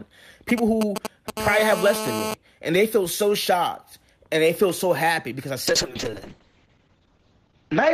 People who probably have less than me. And they feel so shocked and they feel so happy because I said something to them. Not